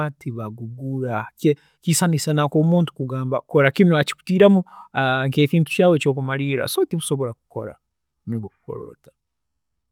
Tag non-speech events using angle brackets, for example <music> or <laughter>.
tibagugura, kiisana nikiisana isana nkomuntu kukugamba kora kinu akikutiiremu <hesitation> nkekintu kyaawe kyokumaliirra, so tibisobola kukora nobu okukora ota, so